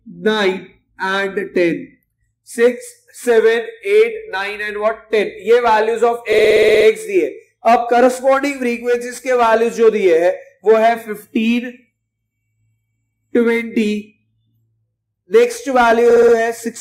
nine and ten six seven eight nine and what ten ये values of x दिए अब corresponding frequencies के values जो दिए है वो है फिफ्टीन ट्वेंटी नेक्स्ट वैल्यू है